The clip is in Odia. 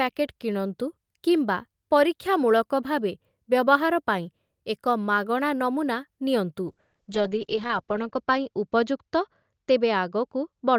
ପ୍ୟାକେଟ୍ କିଣନ୍ତୁ କିମ୍ବା ପରୀକ୍ଷାମୂଳକ ଭାବେ ବ୍ୟବହାର ପାଇଁ ଏକ ମାଗଣା ନମୁନା ନିଅନ୍ତୁ, ଯଦି ଏହା ଆପଣଙ୍କ ପାଇଁ ଉପଯୁକ୍ତ, ତେବେ ଆଗକୁ